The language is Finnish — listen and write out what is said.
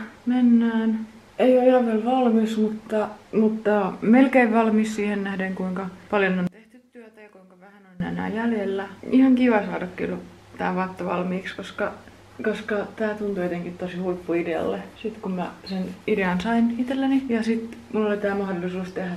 mennään. Ei ole ihan vielä valmis, mutta, mutta melkein valmis siihen nähden, kuinka paljon on tehty työtä ja kuinka vähän on enää jäljellä. Ihan kiva saada kyllä tämä vatta valmiiksi, koska, koska tämä tuntui jotenkin tosi huippuidealle. Sitten kun mä sen idean sain itselleni ja sitten mulla oli tämä mahdollisuus tehdä